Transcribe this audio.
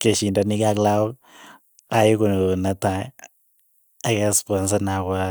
keshindani kei ak lakok, aeku netai, akesponsana